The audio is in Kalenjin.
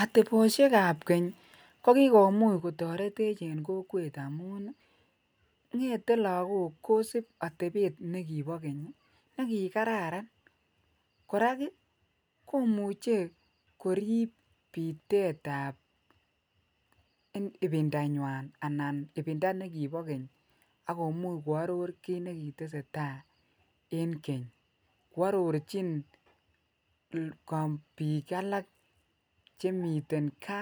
Ateboshakab Keny ko kikomuch kotoretech en kokwet amun ng'ete lokok kosib atebet nekibo keny nekikararan, korak komuche koriib bitetab ibindanywan anan ibinda nekibo keny ak komuch ko aror kiit nekiteseta en keny kwororchin biik alak chemiten kaa